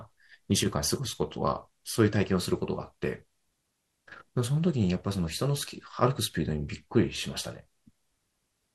2週間過ごすことは、そういう体験をすることがあって、その時にやっぱその人のスキ歩くスピードにびっくりしましたね。